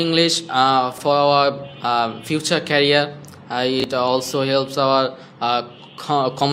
English uh, for our uh, future career. Uh, it also helps our uh, co-